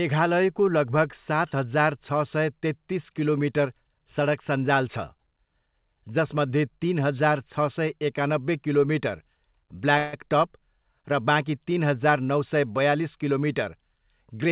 मेघालयको लगभग सात हजार छ सय तेत्तिस किलोमिटर सडक सञ्जाल छ, जसमध्ये तिन हजार छ सय एकानब्बे किलोमिटर ब्ल्याक टप र बाँकी तिन हजार नौ सय बयालिस किलोमिटर